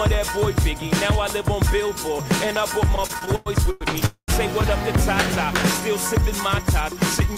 of that boy Biggie. Now I live on Billboard, and I brought my boys with me. Say what up to Tata. Still sipping my top, sitting